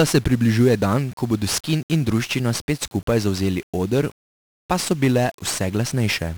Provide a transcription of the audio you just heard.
da se približuje dan, ko bodo Skin in druščina spet skupaj zavzeli oder, pa so bile vse glasnejše.